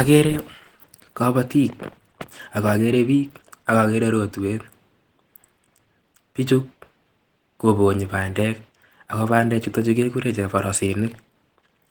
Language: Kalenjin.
Akere kobotik ak okere biik ak okere rotwet, bichu kobonyi bandek ak ko bandechuton kekuren cheborosinik,